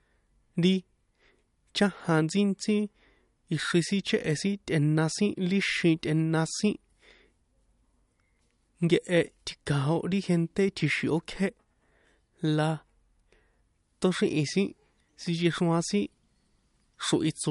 ri chájan ntsíntsí ixri sin chéhe̱ tꞌe̱na sin líxin tꞌe̱na sin nkehe tji̱kao ri gente tjixi̱n ókjé la tóxríhi̱n sinchexroan sin xrohi